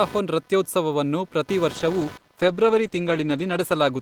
ನೃತ್ಯೋತ್ಸವವನ್ನು ಪ್ರತಿ ವರ್ಷವೂ ಫೆಬ್ರವರಿ ತಿಂಗಳಿನಲ್ಲಿ ನಡೆಸಲಾಗುತ್ತದೆ.